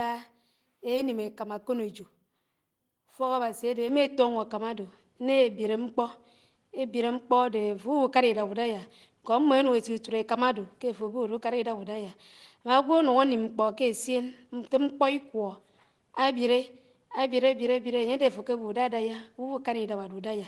ábáhá, éwó énún ákàm àkónòjó, úfókáwási ádé émá éfónó ákám ádó éná ébiré mkpó, ébiré mkpó ádé áfó úwúkárá idàb údàyá, ñkó ammo énúñ étutúré ákám àdó ké àfó búdúkárá idàb údàyá. Ágwó ánún ánún mkpó k'essién, ñté mkpó ikwó, àwiré áwiré àwirè áwirè, ányèdé áfó kéwúdádáyá úwúkán idáb ádúdáyá.